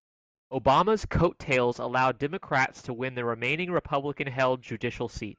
Obama's coattails allowed Democrats to win the remaining Republican held judicial seats.